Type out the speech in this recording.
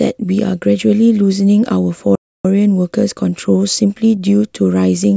that we are gradually loosening our foreign worker controls simply due to rising